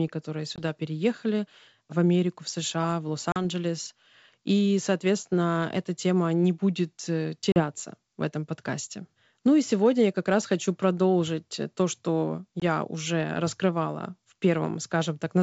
которые сюда переехали, в Америку, в США, в Лос-Анджелес. И, соответственно, эта тема не будет э, теряться в этом подкасте. Ну и сегодня я как раз хочу продолжить то, что я уже раскрывала в первом, скажем так,